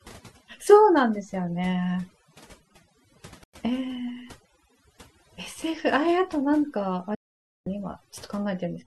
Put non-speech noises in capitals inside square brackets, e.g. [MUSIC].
[LAUGHS] そうなんですよね。えー、SF、あれ、あとなんかあね、今、ちょっと考えてるんです